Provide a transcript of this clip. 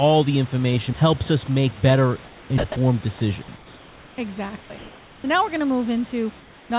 all the information helps us make better informed decisions. Exactly. And now we're going to move into not